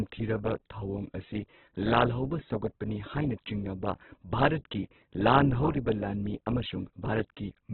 ꯇꯝꯊꯤꯔꯕ ꯊꯧꯋꯣꯡ ꯑꯁꯤ ꯂꯥꯜꯍꯧꯕ ꯁꯧꯒꯠꯄꯅꯤ ꯍꯥꯏꯅ ꯆꯤꯡꯅꯕ ꯚꯥꯔꯠꯀꯤ ꯂꯥꯟ ꯍꯧꯔꯤꯕ ꯂꯥꯟꯃꯤ ꯑꯃꯁꯨꯡ ꯚꯥꯔꯠꯀꯤ